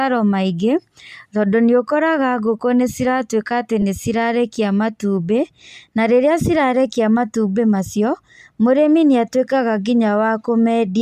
maingĩ, tondũ nĩ ũkoraga ngũkũ ciratuĩka atĩ nĩ cirekagia matumbĩ, na rĩrĩ cirarekia matumbĩ macio mũrĩmi nĩ atuĩkaga nginya wa kũmendia,